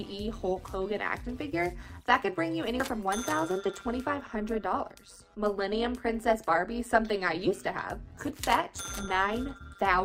Hulk Hogan action figure, that could bring you anywhere from $1,000 to $2,500. Millennium Princess Barbie, something I used to have, could fetch $9,000.